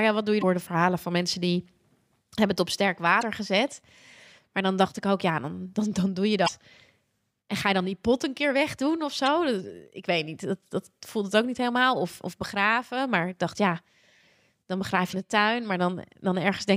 ja, wat doe je hoorde verhalen van mensen die hebben het op sterk water gezet. Maar dan dacht ik ook, ja, dan, dan, dan doe je dat. En ga je dan die pot een keer wegdoen of zo? ik weet niet, dat, dat voelt het ook niet helemaal. Of, of begraven, maar ik dacht ja, dan begraaf je de tuin. Maar dan, dan ergens denk